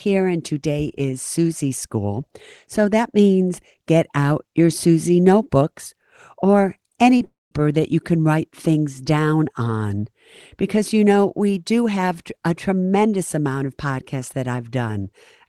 here, and today is Suze School. So that means get out your Suze notebooks or any paper that you can write things down on. Because, you know, we do have a tremendous amount of podcasts that I've done.